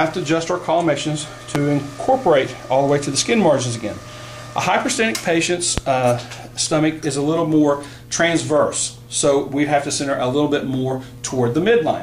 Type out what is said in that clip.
have to adjust our collimations to incorporate all the way to the skin margins again. A hypersthenic patient's uh, stomach is a little more transverse, so we have to center a little bit more toward the midline.